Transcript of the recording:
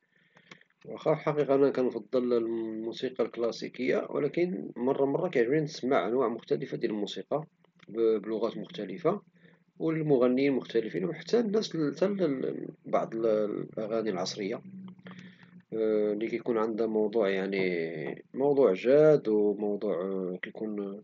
وخا في الحقيقة أنا كنفضل الموسيقى الكلاسيكية ولكن مرة مرة كيعجبني نسمع أنواع مختلفة ديال الموسيقى بلغات مختلفة ولمغنيين مختلفين وحتى لبعض الأغاني العصرية لي كيكون عندها موضوع جاد وكيكون